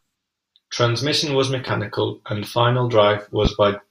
Transmission was mechanical and final drive was by